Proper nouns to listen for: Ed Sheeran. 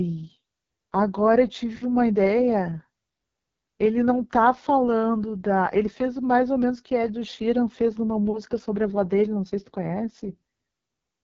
agora eu tive uma ideia. Ele não tá falando da. Ele fez mais ou menos o que Ed Sheeran fez numa música sobre a avó dele, não sei se tu conhece,